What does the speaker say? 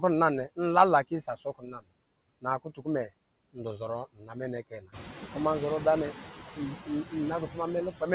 n la la kɔ isa sɔ kɔ nna na nga kɔ imɛ ndɔ zɔrɔ nna mɛ nɛ kɛɛ na kuma nzɔrɔ da nɛ ma kutuma mɛ lukpɛ mɛ